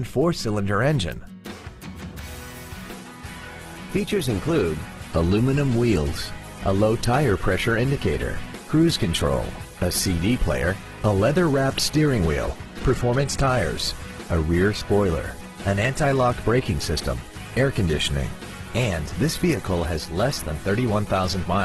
4-cylinder engine. Features include aluminum wheels, a low tire pressure indicator, cruise control, a CD player, a leather-wrapped steering wheel, performance tires, a rear spoiler, an anti-lock braking system, air conditioning, and this vehicle has less than 31,000